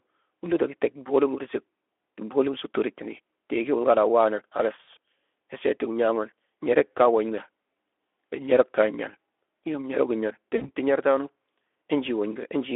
«hesitatin» lutk tek bolum su turik tindi tiigin ŋalaa waanan esee tiŋgu n̰aaman n̰erek kaa won̰ka n̰erek kaa n̰an, yom n̰ergu n̰an tiŋ tin̰artaanu enjii won̰ka enjii